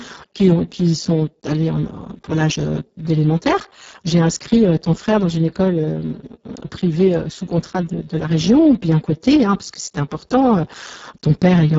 qui, ont, qui sont allés en, pour l'âge euh, d'élémentaire. J'ai inscrit euh, ton frère dans une école euh, privée sous contrat de, la région, bien côté, hein, parce que c'est important. Ton père ayant